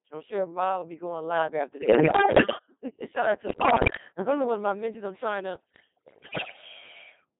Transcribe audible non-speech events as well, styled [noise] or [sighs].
I'm sure Ma will be going live after this, guys. [laughs] Shout out to Ma, [laughs] Another one of my mentees. I'm trying to. [sighs]